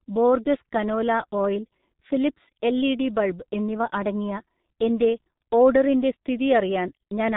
Borges canola oil, Philips LED. Bulb എന്നിവ അടങ്ങിയ എന്‍റെ ഓർഡറിന്‍റെ സ്ഥിതിഅറിയാൻ ഞാൻ